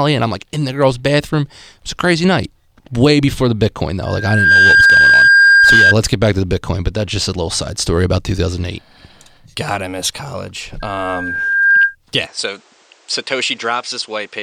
and I'm like in the girl's bathroom. It was a crazy night. Way before the Bitcoin though, like I didn't know what was going on. So yeah, let's get back to the Bitcoin, but that's just a little side story about 2008. God, I miss college. Um, yeah, so Satoshi drops this white